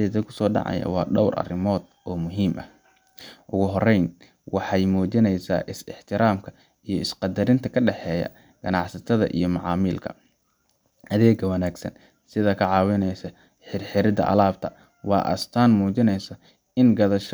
ku soo dhacaya dhowr arrimood oo muhiim ah. Ugu horreyn, waxay muujinaysaa is-ixtiraam iyo is-qaddarin u dhexeysa ganacsadaha iyo macaamilka. Adeegga wanaagsan, sida ka caawinta xirxiridda alaabta, waa astaan muujinaysa in ganacsaduhu